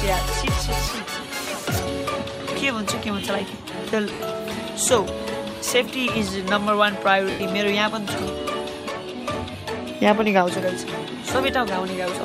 या shit shit shit के भन्छ के भन्छ like so safety is number one priority मेरो यहाँ पनि छ यहाँ पनि गाउँ छ गाई छ सबै ठाउँ गाउने गाउँ